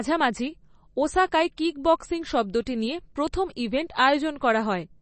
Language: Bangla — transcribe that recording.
মাঝামাঝি, ওসাকায় কিকবক্সিং শব্দটি নিয়ে প্রথম ইভেন্ট আয়োজন করা হয়।